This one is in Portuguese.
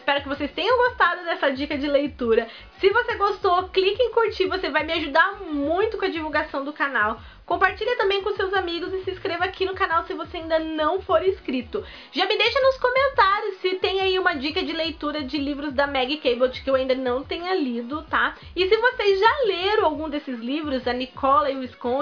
espero que vocês tenham gostado dessa dica de leitura. Se você gostou, clique em curtir. Você vai me ajudar muito com a divulgação do canal. Compartilha também com seus amigos e se inscreva aqui no canal se você ainda não for inscrito. Já me deixa nos comentários se tem aí uma dica de leitura de livros da Maggie Cabot que eu ainda não tenha lido, tá? E se vocês já leram algum desses livros, a Nicola e o Esconde